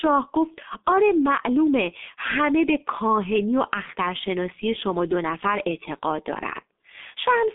شاه گفت آره معلومه همه به کاهنی و اخترشناسی شما دو نفر اعتقاد دارند شمس